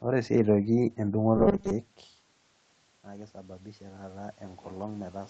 Ore sii aitoki endungoto naa kisababisha taata enkolong metaa sapuk